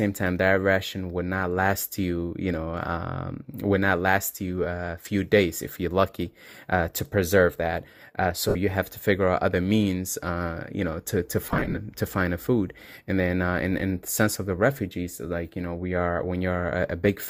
same time, that ration would not last you, you know, um, would not last you uh, a few days if you're lucky uh, to preserve that. so you have to figure out other means, you know, to to find to find a food. And then in in the sense of the refugees, like you know, we are when you're a, a big